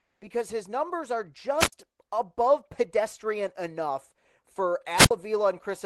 because his numbers are just above pedestrian enough for Al Avila and Chris